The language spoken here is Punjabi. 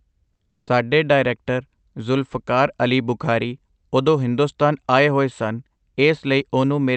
ਸਾਡੇ ਡਾਇਰੈਕਟਰ ਜ਼ੁਲਫਕਾਰ ਅਲੀ ਬੁਖਾਰੀ ਉਦੋਂ ਹਿੰਦੁਸਤਾਨ ਆਏ ਹੋਏ ਸਨ, ਏਸ ਲਈ ਉਹਨੂੰ ਮੇਰੇ